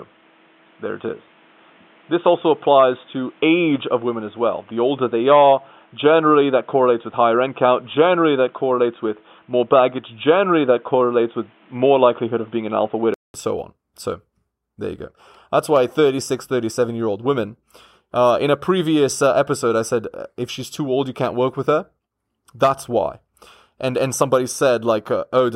there it is. This also applies to age of women as well. The older they are, generally that correlates with higher N count, generally that correlates with more baggage, generally that correlates with more likelihood of being an alpha widow, and so on. So there you go. That's why 36, 37 year old women uh, in a previous uh, episode, I said uh, if she's too old, you can't work with her. That's why. And and somebody said like, uh, oh,